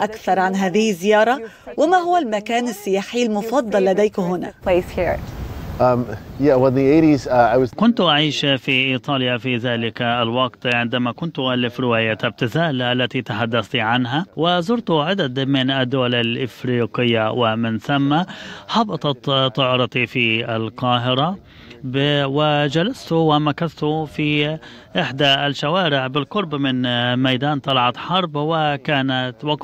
أكثر عن هذه الزيارة وما هو المكان السياحي المفضل لديك هنا؟ um, uh, كنت أعيش في إيطاليا في ذلك الوقت عندما كنت ألف رواية ابتزال التي تحدثت عنها وزرت عدد من الدول الإفريقية ومن ثم هبطت طائرتي في القاهرة وجلست ومكثت في إحدى الشوارع بالقرب من ميدان طلعت حرب وكانت وكنت